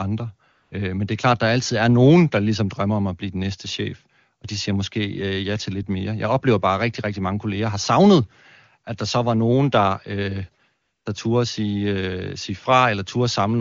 andre. Øh, men det er klart, der altid er nogen, der ligesom drømmer om at blive den næste chef, og de siger måske øh, ja til lidt mere. Jeg oplever bare, at rigtig, rigtig mange kolleger har savnet, at der så var nogen, der, øh, der turde sige, øh, sige fra, eller turde samle